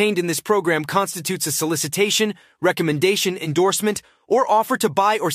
in this program constitutes a solicitation, recommendation, endorsement, or offer to buy or